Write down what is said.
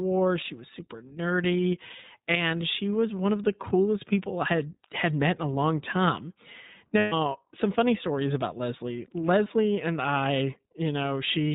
Wars, she was super nerdy, and she was one of the coolest people I had, had met in a long time. Now, some funny stories about Leslie. Leslie and I, you know, she